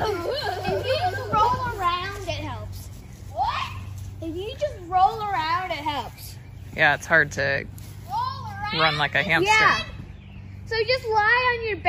you roll around, it helps. What? If you just yeah, it's hard to run like a hamster. Yeah. So just lie on your